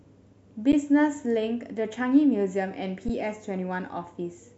Business Link The Changi Museum and P S Twenty One Office